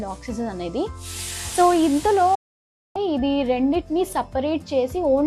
and oxygen అనేది so ఇంతలో ఇది రెండింటిని సపరేట్ చేసి ఓన్లీ